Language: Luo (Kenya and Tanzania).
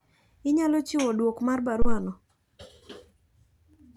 Inyalo chiwo duok mar baruwa no.